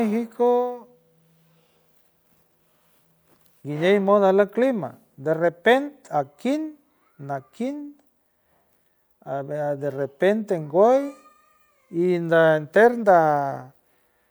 méxico guiñej moda look clima de repent aquin, naquint a de repente ngoy indanterda